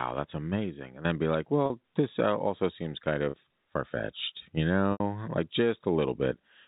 that's amazing," and then be like, "Well, this uh, also seems kind of far fetched, you know, like just a little bit."